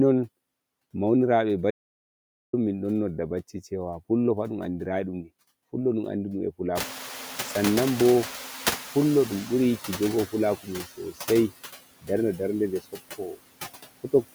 minon maunirabe minɗon nodda bacci cewa fullo fah ɗun andirayi ɗum eh nihi sannan bo fullo tu buri yikki jogo fulakumun sossai daro bo darde de shokkowo toh